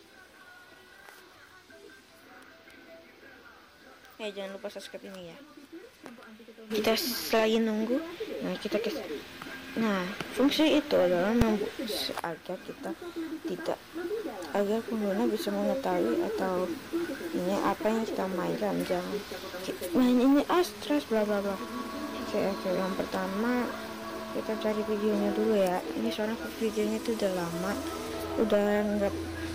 ya jangan lupa subscribe ini ya kita selain nunggu nah kita kes nah fungsi itu adalah membuat agar kita tidak agar pengguna bisa mengetahui atau ini apa yang kita mainkan jangan main ini ah stress bla bla bla oke oke yang pertama kita cari videonya dulu ya ini soalnya videonya itu udah lama udah nggak